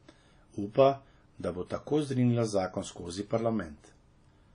Upa, da bo tako zrinila zakon skozi parlament.